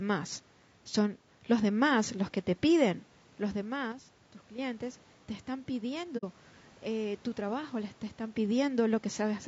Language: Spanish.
demás. Son los demás los que te piden. Los demás, tus clientes, te están pidiendo eh, tu trabajo, les te están pidiendo lo que sabes